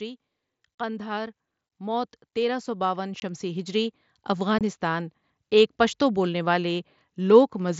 قندھار، موت تیرہ سو باون شمسی ہجری افغانستان، ایک پشتو بولنے والے لوک